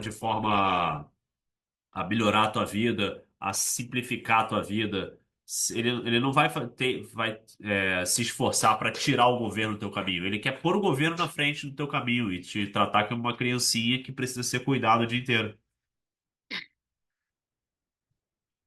de forma a melhorar a tua vida, a simplificar a tua vida. Se- Ele, ele não vai fa- ter, vai, é, se esforçar para tirar o governo do teu caminho. Ele quer pôr o governo na frente do teu caminho e te tratar como uma criancinha que precisa ser cuidada o dia inteiro.